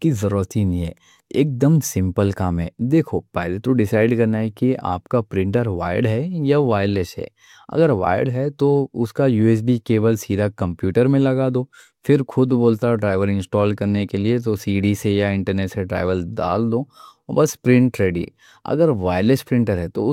کی ضرورت نہیں ہے۔ ایک دم سیمپل کام ہے، دیکھو پہلے تو ڈیسائیڈ کرنا ہے کہ آپ کا پرنٹر وائرڈ ہے یا وائرلیس ہے۔ اگر وائرڈ ہے تو اس کا یو ایس بی کیبل سیدھا کمپیوٹر میں لگا دو۔ پھر خود بولتا، ڈرائیور انسٹال کرنے کے لیے تو سی ڈی سے یا انٹرنیٹ سے ڈرائیور ڈال دو، بس پرنٹ ریڈی۔ اگر وائرلیس پرنٹر ہے تو